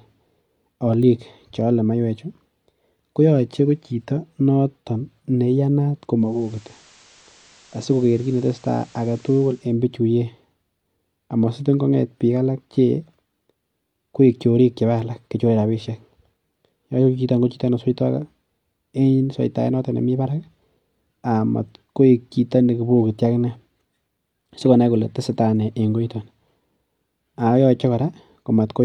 alik che ale maiywek chu koyoche ko chito noton ne iyanat komobokiti asikoger kit ne teseta age tugul en biichu yee amasitin konget biik alak che yee koik chorik chebo alak cheibe rapisiek. Yoche ko chichiton ko chito ne seito en soitaet noto ne mibarak amat koik chito ne bokiti ak inne sigonai kole teseta ne en koiton ago yoche kora matkoik